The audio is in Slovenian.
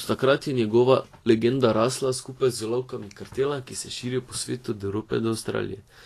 takrat je njegova legenda rasla, skupaj z lovkami kartela, ki se je razširil po svetu od Evrope do Avstralije.